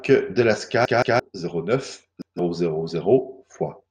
Delescazes, zéro neuf, zéro zéro zéro Foix